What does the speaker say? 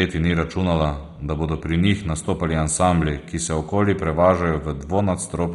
leti ni računala, da bodo pri njih nastopali ansambli, ki se okoli prevažajo v dvonadstropnih